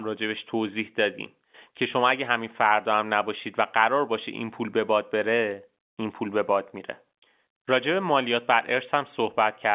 راجبش توضیح دادیم که شما اگه همین فردا هم نباشید و قرار باشه این پول به باد بره این پول به باد میره راجع مالیات بر ارث هم صحبت